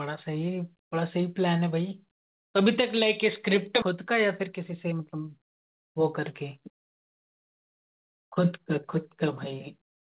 बड़ा सही बड़ा सही प्लान है भाई तो अभी तक लाइक स्क्रिप्ट खुद का या फिर किसी से मतलब वो करके खुद का खुद का भाई